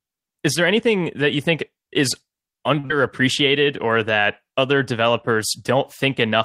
is there anything that you think is underappreciated or that other developers don't think enough